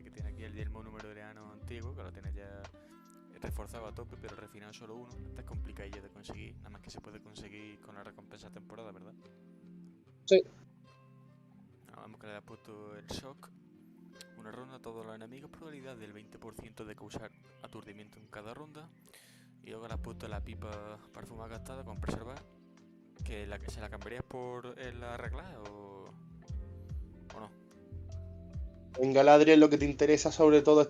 que tiene aquí el yelmo número de antiguo, que lo tiene ya reforzado a tope, pero refinado solo uno. Está complicadilla de conseguir, nada más que se puede conseguir con la recompensa temporada, ¿verdad? Sí. Ahora más que le ha puesto el shock. Una ronda a todos los enemigos, probabilidad del 20% de causar aturdimiento en cada ronda. Y luego le has puesto la pipa perfumada gastada con preservar. ¿Que la que se la cambiaría por el arreglar o no? En Galadriel lo que te interesa sobre todo es